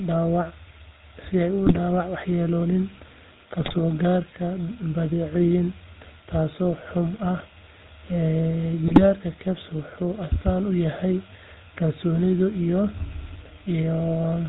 dhacaan waxyeello kasoo gaadha badeeco tayo xumo ah gidaarka KEBS wuxuu astaan u yahay kalsoonida iyo